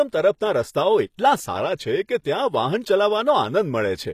તરફના રસ્તાઓ એટલા સારા છે કે ત્યાં વાહન ચલાવવાનો આનંદ મળે છે.